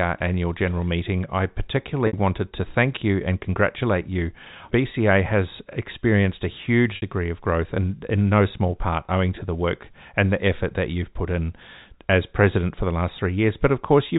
uh, annual general meeting, I particularly wanted to thank you and congratulate you. BCA has experienced a huge degree of growth, and in no small part owing to the work and the effort that you've put in as president for the last three years. But of course, you've